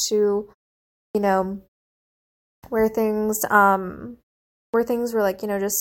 to, you know, where things um where things were like you know just